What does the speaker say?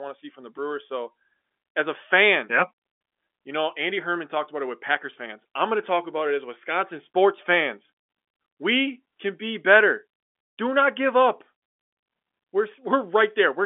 want to see from the Brewers. So as a fan, yeah. You know, Andy Herman talked about it with Packers fans. I'm going to talk about it as Wisconsin sports fans. We can be better. Do not give up. We're we're right there. We're